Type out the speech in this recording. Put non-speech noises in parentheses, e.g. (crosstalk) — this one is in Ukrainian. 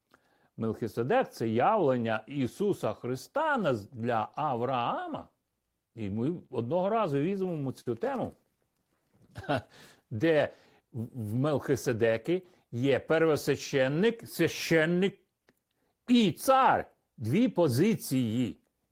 Мелхиседек це явлення Ісуса Христа для Авраама. І ми одного разу візьмемо цю тему, (laughs) де в Мелхиседеки є первосвященник, священник і цар. Дві позиції.